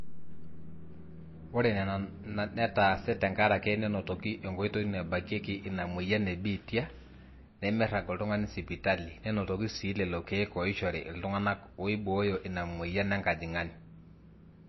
ore ena netaase tenkaraki nenotoki enkoitoi nabakieki ina mweyian ebiitia nemeirag oltung'ani sipitali nenotoki sii lelo keek ooishori iltung'anak ooibooyo ina mweyian enkajang'ani